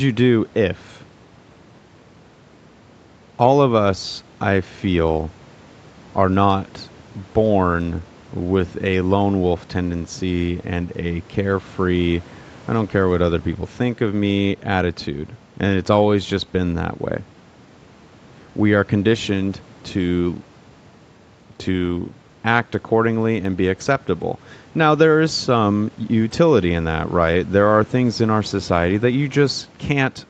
you do if? all of us, I feel, are not born with a lone wolf tendency and a carefree, I don't care what other people think of me attitude. And it's always just been that way. We are conditioned to to act accordingly and be acceptable. Now, there is some utility in that, right? There are things in our society that you just can't